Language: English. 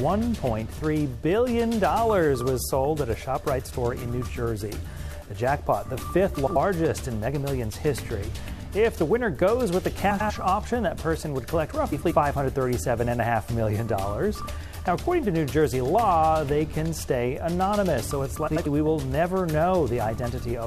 $1.3 billion was sold at a ShopRite store in New Jersey the jackpot, the fifth largest in Mega Millions history. If the winner goes with the cash option, that person would collect roughly $537.5 million. Now, according to New Jersey law, they can stay anonymous, so it's likely we will never know the identity of